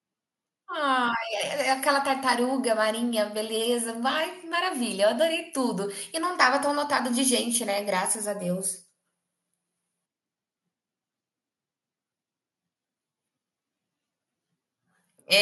Ai, é- é aquela tartaruga marinha, beleza. Ai, maravilha, eu adorei tudo. E não tava tão lotado de gente, né? Graças a Deus.